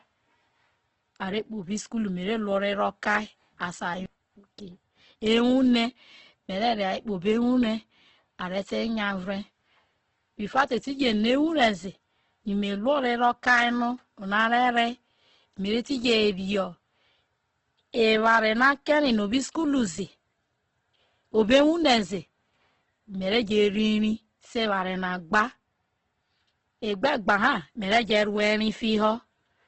are kpo obi isukulu mere lu ore ro kai a muke iwune me re rehai kpo obo ewune are te nya ure, before a te ti no obo ewure ze yo me lu ore ro kai no ono are re mere ti je rio eware no ake ri no obo isukulu ze obo ewune ze mere je ri ri se eware na gba, egbe gba ha mere je rue ri fiho